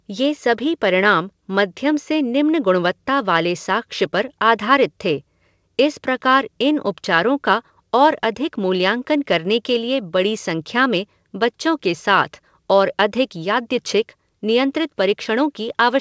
ये सभी परिणाम मध्यम से निम्न गुणवत्ता वाले साक्ष्य पर आधारित थे, इस प्रकार इन उपचारों का और अधिक मूल्यांकन करने के लिए बड़ी संख्या में बच्चों के साथ और अधिक यादृच्छिक, नियंत्रित परीक्षणों की